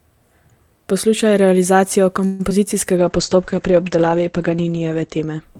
Poslušaj realizacijo kompozicijskega postopka pri obdelavi Paganinijeve teme.